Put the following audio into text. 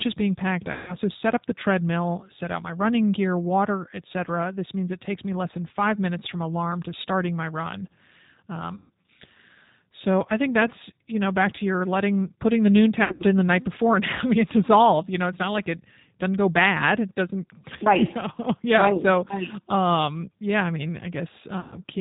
being packed. I also set up the treadmill, set out my running gear, water, etc. This means it takes me less than five minutes from alarm to starting my run. Um, so I think that's you know back to your letting putting the Nuun tablet in the night before and having it dissolve. You know, it's not like it doesn't go bad. It doesn't right. You know, yeah. Right. So um, yeah. I mean, I guess uh,